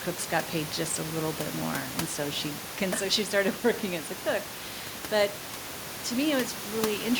cooks got paid just a little bit more. And so she can, so she started working as a cook. But to me, it was really